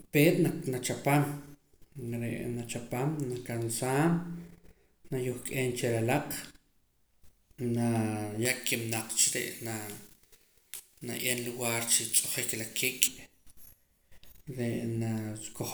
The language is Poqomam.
peet na nachapam re'ee nachapam nakansaam nayohk'eem chiralaq naa yaa kiminaq cha re' naa naye'em lugaar chitz'ojaik la kik' re' naakojom